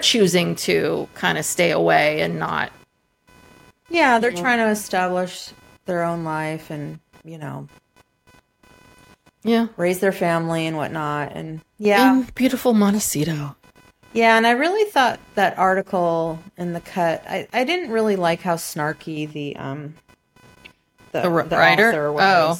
choosing to kind of stay away and not. Yeah, they're mm-hmm. trying to establish their own life and, you know, yeah, raise their family and whatnot. And yeah. In beautiful Montecito. Yeah, and I really thought that article in the cut. I, I didn't really like how snarky the um the, the, the writer oh. was.